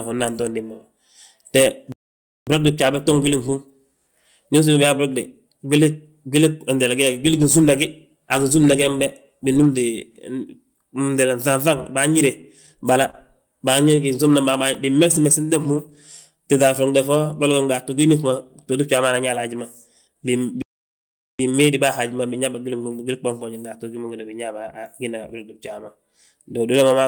a hódna anto dimba ma. He brogdi bjaa be to ngi gwilin búŋ, ndu usiim biyaa brogde, gwili, geegi, gwilin gisúmna gi. A ginsúmna gembe, binúmti nfanfan, banñire bala, ban yaa ginsúmna baa, baa, binmegsi mmegesinte gbúŋ. Tita a fyeŋde fo, boli mo gdaatu inig ma btooti bjaa ma anan yaale haji ma. Bin meedi baa haji ma binyaa baa gwili gbúŋ ngi gwili gboonji gdaatu gi ma húrin yaa, bin ñaa ba gina brogdi bjaa ma, dong uduulu ma wi ma